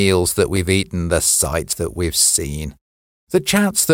meals that we've eaten, the sights that we've seen, the chats that